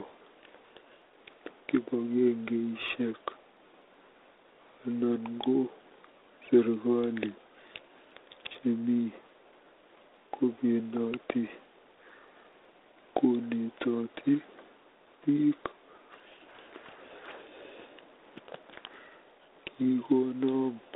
kipagengeishek anan ko serikali chemi kobendoti konetoti biik. Kikonaam